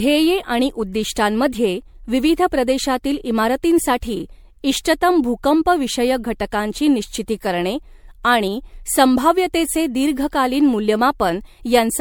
ध्येये आणि उद्दिष्टांमध्ये, विविध प्रदेशांतील इमारतींसाठी इष्टतम भूकंपविषयक घटकांची निश्चिती करणे आणि संभाव्यतेचे दीर्घकालीन मूल्यमापन यांचा